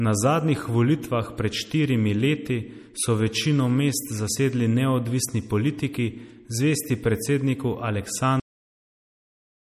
Na zadnjih volitvah pred štirimi leti so večino mest zasedli neodvisni politiki, zvesti predsedniku Aleksandru